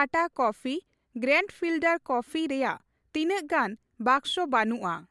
Tata coffee grand filter coffee ᱨᱮᱭᱟᱜ ᱛᱤᱱᱟᱹᱜ ᱜᱟᱱ ᱵᱟᱠᱥᱚ ᱵᱟᱱᱩᱜᱼᱟ ᱾